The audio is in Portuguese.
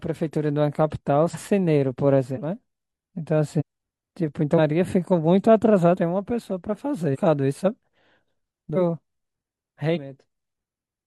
prefeitura de uma capital marceneiro, por exemplo, né? Então, assim. Tipo, então marcenaria ficam muito atrasadas tem uma pessoa para fazer. complicado isso, sabe? Do próprio reinvestimento.